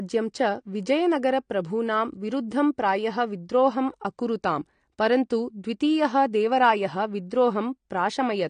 राज्यं च विजयनगर प्रभूनां विरुद्धं प्रायः विद्रोहम् अकुरुतां, परन्तु द्वितीयः देवरायः विद्रोहं प्राशमयत्।